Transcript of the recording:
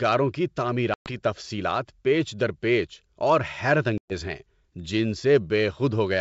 کی تعمیراتی تفصیلات پیچ در پیچ اور حیرت انگیز ہیں، جن سے بے خود ہو گیا۔